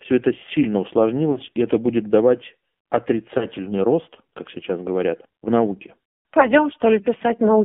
все это сильно усложнилось, и это будет давать отрицательный рост, как сейчас говорят, в науке. Пойдем, что ли, писать